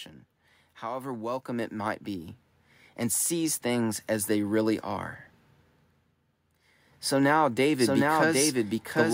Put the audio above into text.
however welcome it might be, and sees things as they really are. So now, David, because the